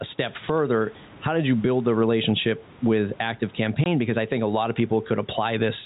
a step further how did you build the relationship with active campaign because i think a lot of people could apply this